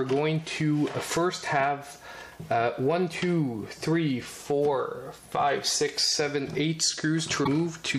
going to first have uh, one, two, three, four, five, six, seven, eight screws to remove to